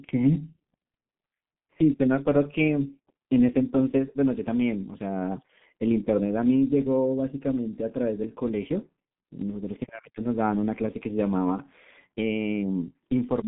Sí, pero me acuerdo que en ese entonces, bueno, yo también, o sea, el Internet a mí llegó básicamente a través del colegio. Nosotros generalmente nos daban una clase que se llamaba em,